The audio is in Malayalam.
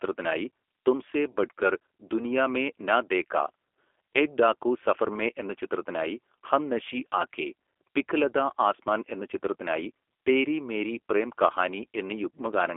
ചിത്രത്തിനായി 'തുമ്സേ ബഡ്കർ ദുനിയാ മേ നാ ദേഖാ', 'ഏക് ഡാകു സഫർ മേ ' എന്ന ചിത്രത്തിനായി 'ഹംനശി ആക്കേ', പിഘലതാ ആസ്മാൻ എന്ന ചിത്രത്തിനായി 'തേരി മേരി പ്രേം കഹാനി' എന്നീ യുഗ്മഗാനങ്ങൾ